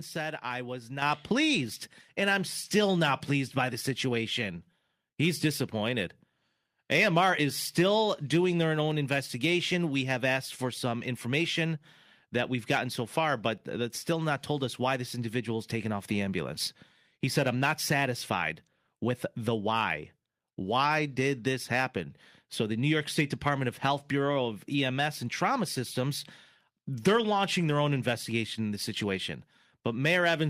said, I was not pleased, and I'm still not pleased by the situation. He's disappointed. AMR is still doing their own investigation. We have asked for some information that we've gotten so far, but that's still not told us why this individual is taken off the ambulance. He said, I'm not satisfied with the why. Why did this happen? So, the New York State Department of Health Bureau of EMS and Trauma Systems, they're launching their own investigation in the situation. But Mayor Evans